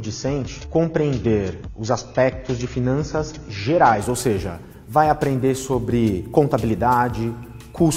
o discente, compreender os aspectos de finanças gerais, ou seja, vai aprender sobre contabilidade,